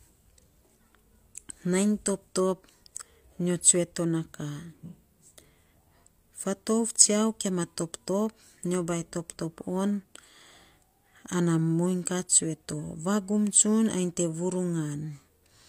nai toptop. Nyo bainy toptop on ana muiny ka tsue to na ka, fatouf tsiau kiama toptop. Nyo bainy toptop on ana muiny ka tsue to na ka vagum tsun, nyi te vurungan,